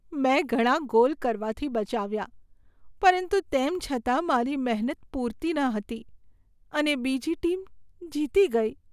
મેં ઘણા ગોલ કરવાથી બચાવ્યા પરંતુ તેમ છતાં મારી મહેનત પૂરતી ન હતી અને બીજી ટીમ જીતી ગઈ.